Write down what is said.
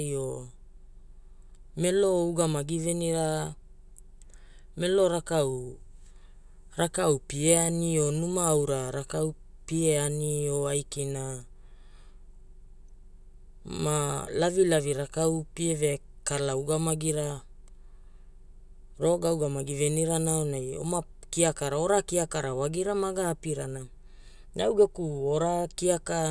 o Melo ugamagi venira, Melo rakau rakau pie ani o numa aura rakau pie ani o aikina ma lavilavi rakau pie vekala ugamagira ro gaugamagi venirana aonai oma kiakara ora kiakara wagira maga apirana. Ne au geku ora kiaka